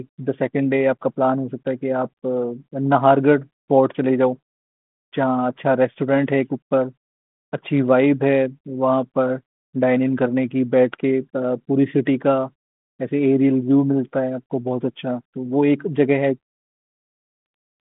the second day आपका plan हो सकता है कि आप अ, नाहरगढ़ फोर्ट चले जाओ जहाँ अच्छा रेस्टोरेंट है एक ऊपर अच्छी वाइब है वहाँ पर डाइन इन करने की बैठ के अ, पूरी सिटी का ऐसे एरियल व्यू मिलता है आपको बहुत अच्छा तो वो एक जगह है